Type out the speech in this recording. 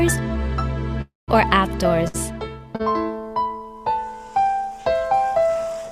or outdoors?